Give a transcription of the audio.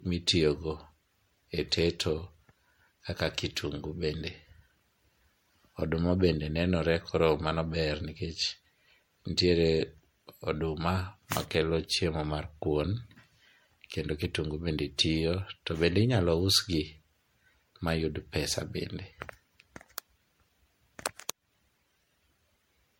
mitiyo go e teto kaka kitungu bende, oduma bende nenore koro mano ber nikech nitiere oduma makelo chiemo mar kuon, kendo kitungu bende tiyo to bende inyalo usgi mayud pesa bende